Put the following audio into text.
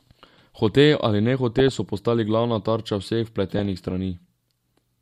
Hote ali nehote so postali glavna tarča vseh vpletenih strani.